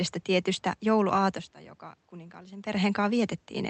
yhdestä tietystä jouluaatosta, joka kuninkaallisen perheen kanssa vietettiin.